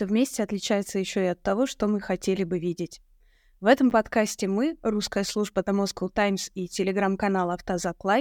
вместе отличается еще и от того, что мы хотели бы видеть. В этом подкасте мы, русская служба The Moscow Times и телеграм-канал Автозак Лайф,